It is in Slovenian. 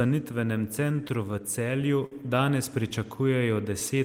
nastanitvenem centru v Celju danes pričakujejo deset